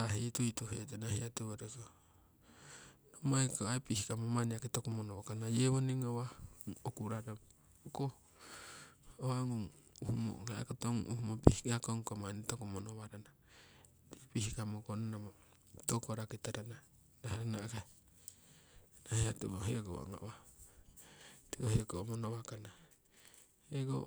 karahii tui tuhetana hiya tiwori ko nommai kiko ai pihkamo manni yaki toku mono wakana. yewoning ngawah okurarong, koh kakoto ngung uhumo pihkakong ko manni toku monowarana pihkamo. konnamo toku ko raki tarana naharana akai ana hiya tiwo hekowo ngawah tiko heko mono. wakana. Heko